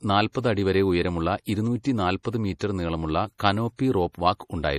നാല്പത് അടി വരെ ഉയരമുള്ള ഇരുന്നൂറ്റി നാല്പത് മീറ്റർ നീളമുള്ള കനോപ്പി റോപ്പ് വാക്ക് ഉണ്ടായിരുന്നു.